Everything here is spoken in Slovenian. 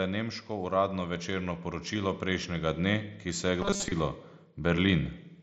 le nemško uradno večerno poročilo prejšnjega dne, ki se je glasilo: "Berlin.